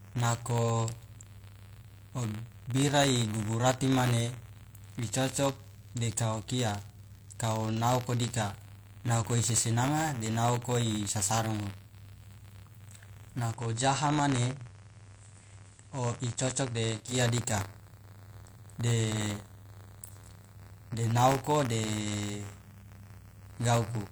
nako bira igugurati mane icocok de kaokia kao naoko dika naoko isisinanga de naoko isasarongo nako jaha mane oicocok de kia dika de de naoko de gauku